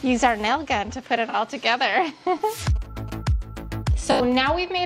use our nail gun to put it all together. So now we've made